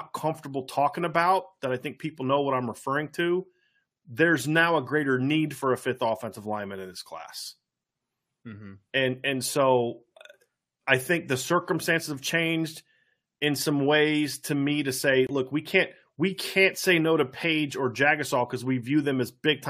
comfortable talking about, that I think people know what I'm referring to there's now a greater need for a fifth offensive lineman in this class. Mm-hmm. And and so uh, I think the circumstances have changed in some ways to me to say, look, we can't we can't say no to Page or Jagusah because we view them as big